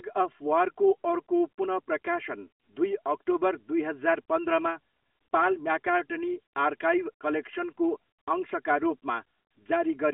of वारको अर्को पुन प्रकाशन दुई अक्टोबर दुई हजार पन्ध्रमा, पाल म्याकार्टनी आर्काइभ कलेक्सनको अंशका रूपमा जारी